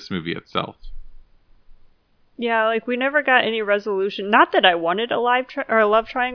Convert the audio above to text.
movie itself. Yeah, like we never got any resolution. Not that I wanted a live tri- or a love triangle